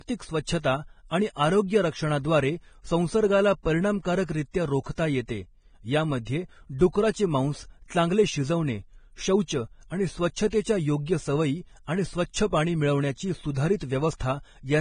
स्वच्छता आणि आरोग्यरक्षणाद्वारे संसर्गाला परिणामकारकरीत्या रोखता येते, यामध्ये डुकराचे मांस चांगले शिजवणे, शौच आणि स्वच्छतेच्या योग्य सवयी आणि स्वच्छ पाणी मिळवण्याची सुधारित व्यवस्था